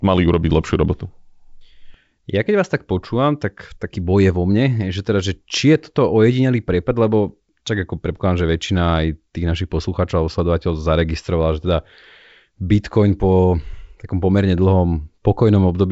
mali urobiť lepšiu robotu. Ja keď vás tak počúvam, tak taký boj je vo mne, že teda, že či je toto ojedinelý prepad, lebo čak ako prepokladám, že väčšina aj tých našich poslucháčov a sledovateľov zaregistrovala, že teda Bitcoin po takom pomerne dlhom pokojnom období,